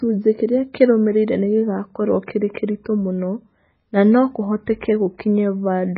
Gĩcunjĩ kĩrĩa kĩrũmĩrĩire nĩ gĩgakorũo kĩrĩ kĩritũ mũno, na no kũhoteke gukinye vandũ